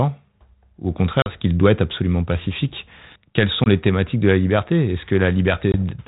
Ou au contraire, est-ce qu'il doit être absolument pacifique Quelles sont les thématiques de la liberté Est-ce que la liberté d'aller